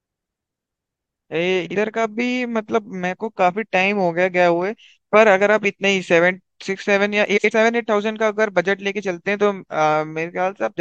ए, इधर का भी मतलब मेरे को काफी टाइम हो गया गया हुए पर अगर आप इतने ही सेवन सिक्स सेवन या एट सेवन एट थाउजेंड का अगर बजट लेके चलते हैं तो आ, मेरे ख्याल से आप